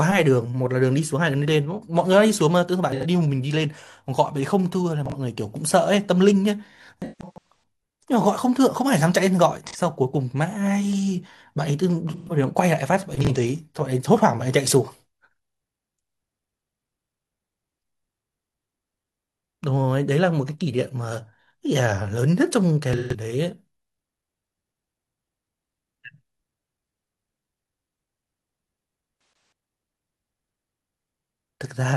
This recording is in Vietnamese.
hai đường, một là đường đi xuống hai là đường đi lên. Mọi người đã đi xuống mà tự dưng bạn ấy đi một mình đi lên, Còn gọi bạn ấy không thưa là mọi người kiểu cũng sợ ấy, tâm linh nhá. Thế xong nhưng mà gọi không thưa, không ai dám chạy lên gọi. Thế sau cuối cùng mãi bạn ấy tự dưng lúc mà quay lại phát bạn ấy nhìn thấy, thôi bạn ấy hốt hoảng bạn ấy chạy xuống. Đúng rồi, đấy là một cái kỷ niệm mà yeah, lớn nhất trong cái lần đấy ấy. thực ra